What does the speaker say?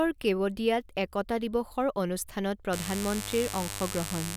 কেৱডিয়াত একতা দিৱসৰ অনুষ্ঠানত প্ৰধানমন্ত্ৰীৰ অংশ গ্ৰহণ